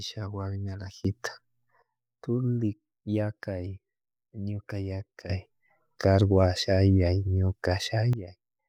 isha warmi alajita tuli yakay ñuka yakay karwa shayan ñukashaya